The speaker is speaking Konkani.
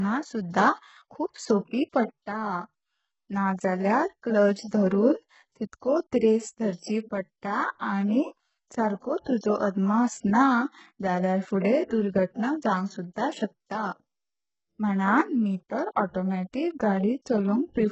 सुद्धा खुप सोपी पडता ना जल्यार क्लच धरुन तितकोट रेस धरची पडता आनी सरको तुजो अदमास ना जल्यार फुडे दुर्घटना जावक सुद्धा शक्ता, म्हुणान मि तार ऑटोमॅटिक गाडी चालवक